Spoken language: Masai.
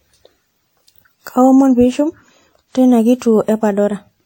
kaaomon piishum te ena kituo ee pandora